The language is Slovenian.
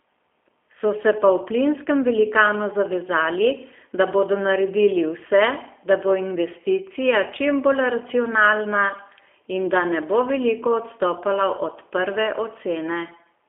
So se pa v plinskem velikanu zavezali, da bodo naredili vse, da bo investicija čim bolj racionalna in da ne bo veliko odstopala od prve ocene.